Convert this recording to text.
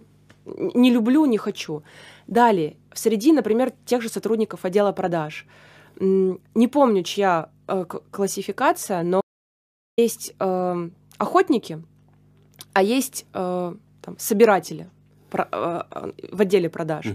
не люблю, не хочу. Далее, среди, например, тех же сотрудников отдела продаж. Не помню, чья э, классификация, но есть э, охотники, а есть э, там, собиратели про, э, э в отделе продаж. Угу.